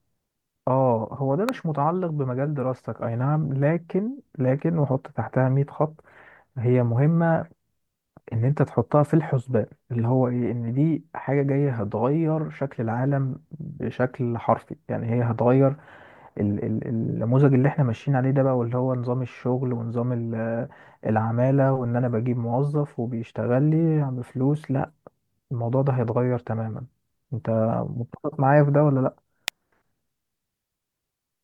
اه هو ده مش متعلق بمجال دراستك اي نعم لكن لكن وحط تحتها 100 خط هي مهمة ان انت تحطها في الحسبان اللي هو ايه ان دي حاجة جاية هتغير شكل العالم بشكل حرفي يعني هي هتغير ال- ال- النموذج اللي احنا ماشيين عليه ده بقى واللي هو نظام الشغل ونظام ال- العمالة وان انا بجيب موظف وبيشتغل لي بفلوس لا الموضوع ده هيتغير تماما انت متفق معايا في ده ولا لا